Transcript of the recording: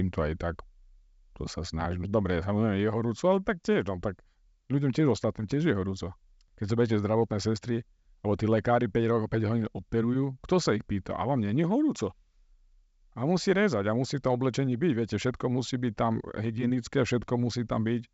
týmto aj tak to sa snažím. No dobre, samozrejme je horúco, ale tak tiež, no tak ľuďom tiež ostatným tiež je horúco. Keď zoberiete zdravotné sestry, alebo tí lekári 5 rokov, 5 hodín operujú, kto sa ich pýta? A vám nie je horúco. A musí rezať a musí to oblečenie byť, viete, všetko musí byť tam hygienické, všetko musí tam byť,